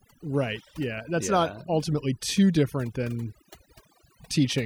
right. Yeah. That's yeah. not ultimately too different than teaching